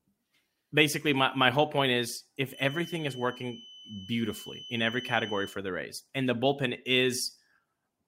basically, my, my whole point is if everything is working beautifully in every category for the Rays, and the bullpen is